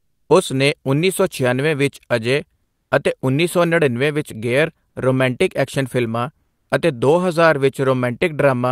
ਉਸ ਨੇ ਉੱਨੀ ਸੌ ਛਿਆਨਵੇਂ ਵਿੱਚ ਅਜੇ ਅਤੇ ਉੱਨੀ ਸੌ ਨੜੀਨਵੇਂ ਵਿੱਚ ਗੇਅਰ ਰੋਮਾਂਟਿਕ ਐਕਸ਼ਨ ਫਿਲਮਾਂ ਅਤੇ ਦੋ ਹਜ਼ਾਰ ਵਿੱਚ ਰੋਮਾਂਟਿਕ ਡਰਾਮਾ